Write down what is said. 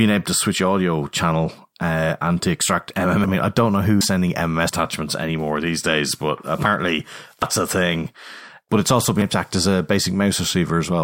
able to switch audio channel uh, and to extract MMS. I mean, I don't know who sending MMS attachments anymore these days, but apparently that's a thing. But it's also been able to act as a basic mouse receiver as well,